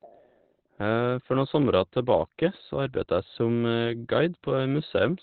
For noen sommere tilbake så arbeidde jeg som guide på et museum